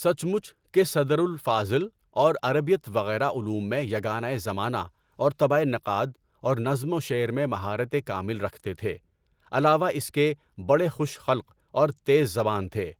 سچ مچ کہ صدر الافاضل اور عربیت وغیرہ علوم میں یگانۂ زمانہ اور طبع نقاد اور نظم و شعر میں مہارت کامل رکھتے تھے، علاوہ اس کے بڑے خوش خلق اور تیز زبان تھے۔